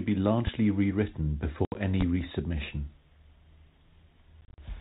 be largely rewritten before any resubmission.